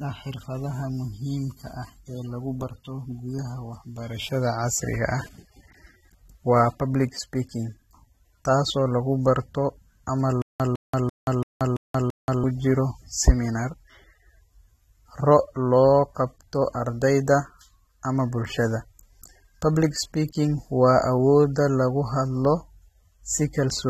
ah xirfadaha muhiimka ah ee lagu barto gudaha waxbarashada casriga ah waa public speaking, taasoo lagu barto ama jiro seminar-ro loo qabto ardayda ama bulshada. Public speaking waa awoodda lagu hadlo si kalsooni